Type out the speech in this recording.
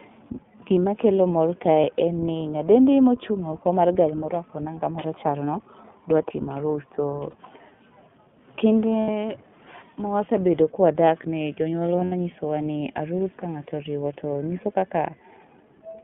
Gima kelo mor kae en ni nyadendi mochung oko mar gari morwako nanga marachar no dwa timo arus. To kinde ma wasebedo ka wadak, jonyuol wa ne nyisowa ni arus ka ngato oriwo to nyiso kaka